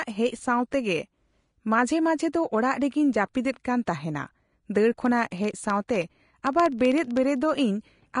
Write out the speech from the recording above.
ᱦᱮᱡ ᱥᱟᱣᱛᱮᱜᱮ ᱢᱟᱡᱷᱮᱼᱢᱟᱷᱮ ᱫᱚ ᱚᱲᱟᱜ ᱨᱮᱜᱮᱧ ᱡᱟᱹᱯᱤᱫ ᱮᱫ ᱠᱟᱱ ᱛᱮᱦᱮᱱᱟ ᱫᱟᱹᱲ ᱠᱷᱚᱱᱟᱜ ᱦᱮᱡ ᱥᱟᱣᱛᱮ ᱟᱵᱟᱨ ᱵᱮᱨᱮᱫ ᱵᱮᱨᱮᱫᱚᱜᱼᱤᱧ